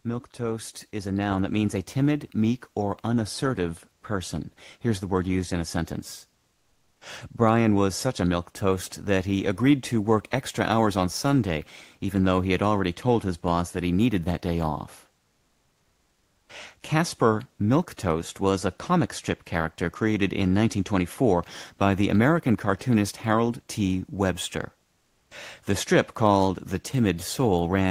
Milquetoast is a noun that means a timid, meek, or unassertive person. Here's the word used in a sentence. Brian was such a milquetoast that he agreed to work extra hours on Sunday, even though he had already told his boss that he needed that day off. Caspar Milquetoast was a comic strip character created in 1924 by the American cartoonist Harold T. Webster. The strip called The Timid Soul ran